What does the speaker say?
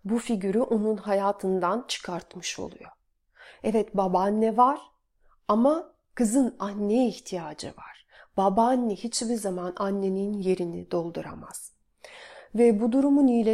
bu figürü onun hayatından çıkartmış oluyor. Evet babaanne var ama kızın anneye ihtiyacı var. Babaanne hiçbir zaman annenin yerini dolduramaz ve bu durumun